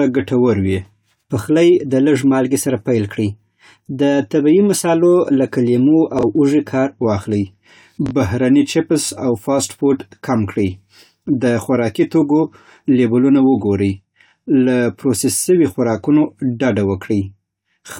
ګټور وي. پخلی د لږ مالګې سره پیل کړئ. د طبیعي مصالو لکه لېمو او هوږې کار واخلئ. بهرني چپس او فاسټ فوډ کم کړئ. د خوراکي توکو لیبلونه وګورئ. له پروسس شوي خوراکونو ډډه وکړئ.